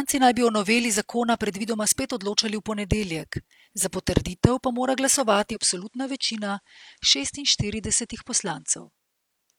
naj bi o noveli zakona predvidoma spet odločali v ponedeljek, za potrditev pa mora glasovati absolutna večina šestinštiridesetih poslancev.